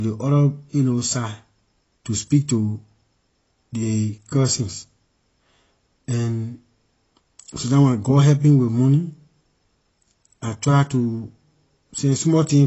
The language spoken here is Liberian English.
ley orda you know side to speak to ley cousins and something when god help me with money I try to send small thing